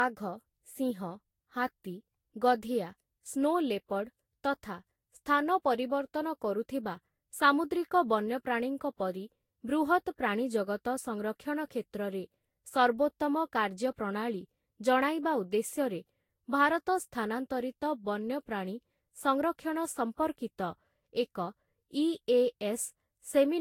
ବାଘ, ସିଂହ, ହାତୀ, ଗଧିଆ, ସ୍ନୋ ଲେପର୍ଡ଼ ତଥା ସ୍ଥାନ ପରିବର୍ତ୍ତନ କରୁଥିବା ସାମୁଦ୍ରିକ ବନ୍ୟପ୍ରାଣୀଙ୍କ ପରି ବୃହତ୍‌ ପ୍ରାଣୀଜଗତ ସଂରକ୍ଷଣ କ୍ଷେତ୍ରରେ ସର୍ବୋତ୍ତମ କାର୍ଯ୍ୟପ୍ରଣାଳୀ ଜଣାଇବା ଉଦ୍ଦେଶ୍ୟରେ ଭାରତ ସ୍ଥାନାନ୍ତରିତ ବନ୍ୟପ୍ରାଣୀ ସଂରକ୍ଷଣ ସମ୍ପର୍କିତ ଏକ ଇ.ଏ.ଏସ୍‌. ସେମିନାର